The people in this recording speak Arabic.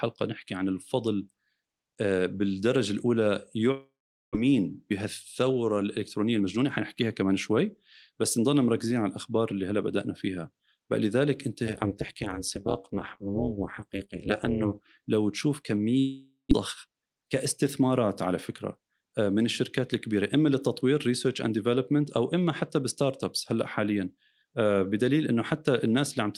نحكي عن الفضل آه، بالدرجه الاولى يعزى لمين بهالثوره الالكترونيه المجنونه حنحكيها كمان شوي بس نضلنا مركزين على الاخبار اللي هلا بدانا فيها فلذلك لذلك انت عم تحكي عن سباق محموم وحقيقي لانه لو تشوف كميه الضخ كاستثمارات على فكره آه، من الشركات الكبيره اما للتطوير ريسيرش اند ديفلوبمنت او اما حتى بستارت ابس هلا حاليا آه، بدليل انه حتى الناس اللي عم